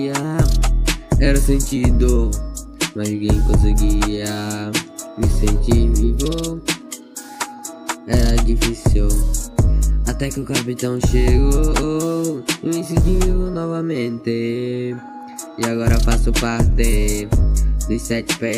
era sentido, mas ninguém conseguia me sentir vivo. Era difícil, até que o capitão chegou e me seguiu novamente. E agora faço parte dos sete